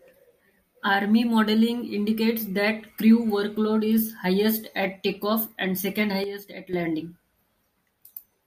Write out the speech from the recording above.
Army modelling indicates that crew workload is highest at takeoff, and second-highest at landing.